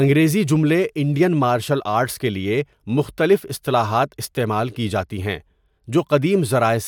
انگریزی جملے 'Indian martial arts' کے لیے مختلف اصطلاحات استعمال کی جاتی ہیں، جو قدیم ذرائع